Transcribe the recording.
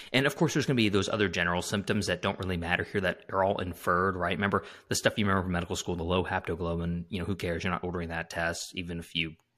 And of course, there's going to be those other general symptoms that don't really matter here that are all inferred, right? Remember the stuff you remember from medical school, the low haptoglobin, you know, who cares? You're not ordering that test, even if you